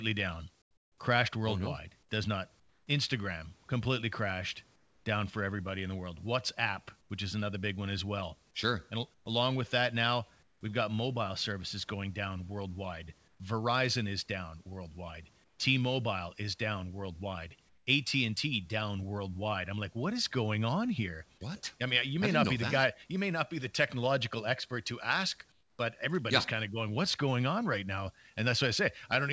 down, crashed worldwide. Oh, no. Does not Instagram completely crashed, down for everybody in the world. WhatsApp, which is another big one as well. Sure. And along with that, now We've got mobile services going down worldwide. Verizon is down worldwide. T-Mobile is down worldwide. AT&T down worldwide. I'm like, what is going on here? What? I mean, you may not be the that. guy, you may not be the technological expert to ask, but everybody's yeah. kind of going, what's going on right now? And that's what I say. I don't